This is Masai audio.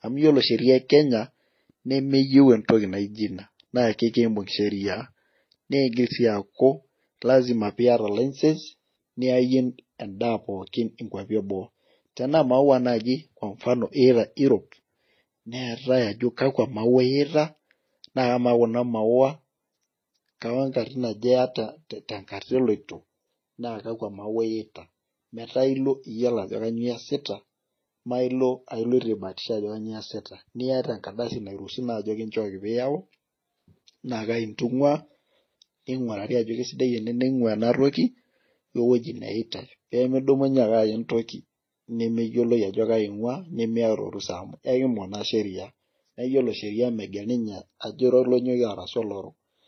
amu iyiolo Sheria e Kenya nemeyieu entoki naijo ina. naa ekibung' sheria. naa igili sii aaku lasima pee iyata license .niyayie edaa pookin inkuapi eboo. tenaa maua naaji Kwa mfano irup. neetae ajo kakua maswali iyita, naa kamaa Kuna maswali kenkatitin aja iyata te nkata eloito. naa kakua maswali iyita. metaa ilo iyiolo ajo kainyioo iyasita. mme ilo iloito aibaatisha ajo kainyioo iyasita. niyat enkardasi nairuusuno aje kinchooki pee iyau, naa Kai intung'ua. ning'urari ajo kisidai ene. naing'ua ina toki. We wueji neyita. nemedumunye ake aya entoki nemeyioloi ajo Kai einguaa, nimiata orusa amu ekibung' naa sheria. naa iyiolo Sheria megel ninye ajo ira olonyokie arashu olorok,